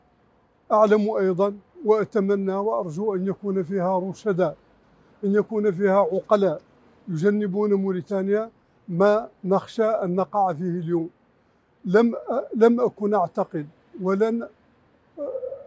أعلم أيضا وأتمنى وأرجو أن يكون فيها رشداء أن يكون فيها عقلاء يجنبون موريتانيا ما نخشى أن نقع فيه اليوم لم لم أكن أعتقد ولن